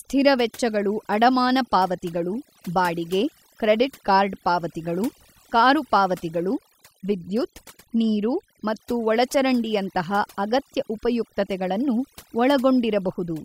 ಸ್ಥಿರ ವೆಚ್ಚಗಳು ಅಡಮಾನ ಪಾವತಿಗಳು, ಬಾಡಿಗೆ, ಕ್ರೆಡಿಟ್ ಕಾರ್ಡ್ ಪಾವತಿಗಳು, ಕಾರು ಪಾವತಿಗಳು, ವಿದ್ಯುತ್, ನೀರು ಮತ್ತು ಒಳಚರಂಡಿಯಂತಹ ಅಗತ್ಯ ಉಪಯುಕ್ತತೆಗಳನ್ನು ಒಳಗೊಂಡಿರಬಹುದು.